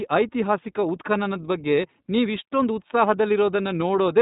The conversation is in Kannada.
ಐತಿಹಾಸಿಕ ಉತ್ಖನನದ್ ಬಗ್ಗೆ ನೀವ್ ಇಷ್ಟೊಂದ್ ಉತ್ಸಾಹದಲ್ಲಿರೋದನ್ನ ನೋಡೋದೇ